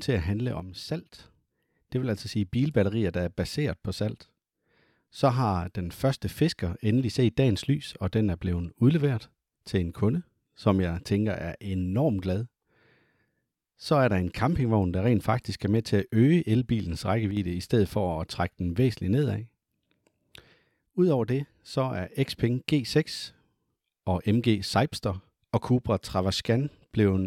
til at handle om salt. Det vil altså sige bilbatterier, der er baseret på salt. Så har den første fisker endelig set dagens lys, og den er blevet udleveret til en kunde, som jeg tænker er enormt glad. Så er der en campingvogn, der rent faktisk er med til at øge elbilens rækkevidde, i stedet for at trække den væsentligt nedad. Udover det, så er Xpeng G6 og MG Seipster og Cupra Traverscan blevet